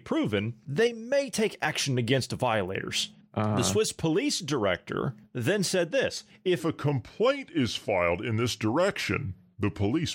proven, they may take action against violators. Uh-huh. The Swiss police director then said this if a complaint is filed in this direction, the police